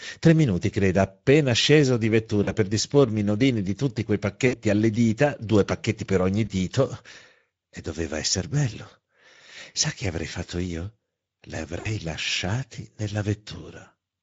Tre minuti, creda, appena sceso di vettura per dispormi i nodini di tutti quei pacchetti alle dita, due pacchetti per ogni dito, e doveva essere bello. Sa che avrei fatto io? L'avrei lasciati nella vettura.